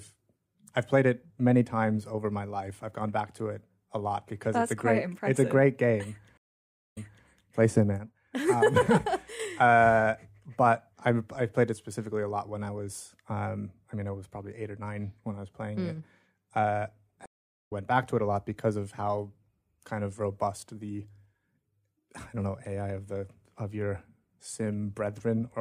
I've played it many times over my life. I've gone back to it a lot because That's it's a great impressive. it's a great game. Play Sim, Um, uh, but I, I played it specifically a lot when I was um, I mean I was probably eight or nine when I was playing mm. it, hmm. uh, went back to it a lot because of how kind of robust the I don't know AI of the of your sim brethren